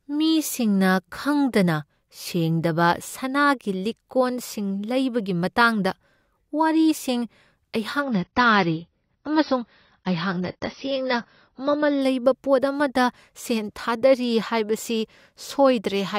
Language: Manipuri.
ꯃꯤꯁꯤꯡꯅ ꯈꯪꯗꯅ ꯁꯦꯡꯗꯕ ꯁꯅꯥꯒꯤ ꯂꯤꯛ ꯀꯣꯟꯁꯤꯡ ꯂꯩꯕꯒꯤ ꯃꯇꯥꯡꯗ ꯋꯥꯔꯤꯁꯤꯡ ꯑꯩꯍꯥꯛꯅ ꯇꯥꯔꯦ, ꯑꯃꯁꯨꯡ ꯑꯩꯍꯥꯛꯅ ꯇꯁꯦꯡꯅ ꯃꯃꯜ ꯂꯩꯕ ꯄꯣꯠ ꯑꯃꯗ ꯁꯦꯟ ꯊꯥꯗꯔꯤ ꯍꯥꯏꯕꯁꯤ ꯁꯣꯏꯗ꯭ꯔꯦ